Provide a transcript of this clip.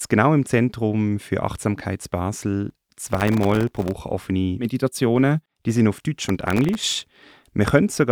es genau im Zentrum für Achtsamkeits Basel zweimal pro Woche offene Meditationen. Die sind auf Deutsch und Englisch. Man könnte sogar